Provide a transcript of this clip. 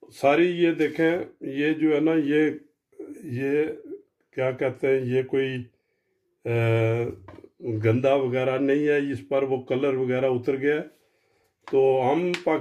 सारी ये देखें ये जो है ना ये ये क्या कहते हैं ये कोई आ, गंदा वगैरह नहीं है इस पर वो कलर वगैरह उतर गया तो हम